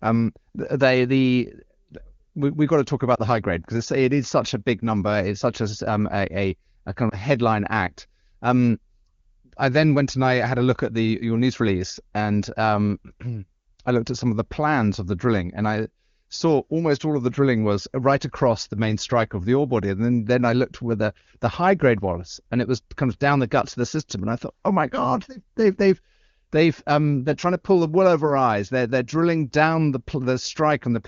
Um, they the we, we've got to talk about the high grade because it is such a big number. It's such a um a, a, a kind a headline act. Um, I then went and I had a look at the your news release, and um, I looked at some of the plans of the drilling, and I saw almost all of the drilling was right across the main strike of the ore body. And then, then I looked with the, the high grade Wallace and it was kind of down the guts of the system. And I thought, oh my God, they've, they've, they've, they've um, they're trying to pull the wool over our eyes. They're, they're drilling down the, pl- the strike and the